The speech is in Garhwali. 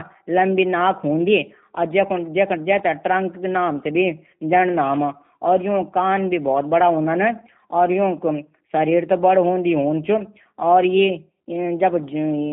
लंबी नाक हूंदी। जैथे ट्रंक का नाम से भी जंडदा हम। यूंक कान भी बहुत बडा हूंदन। यूंक शरीर भी बडू हूद ही हूद चा। और ई